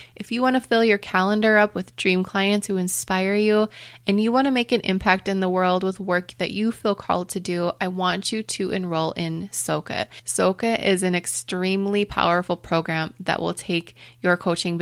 If you want to fill your calendar up with dream clients who inspire you and you want to make an impact in the world with work that you feel called to do, I want you to enroll in SOCA. SOCA is an extremely powerful program that will take your coaching